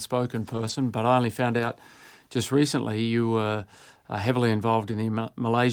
unspoken person. But I only found out just recently you were uh, heavily involved in the Ma- Malaysian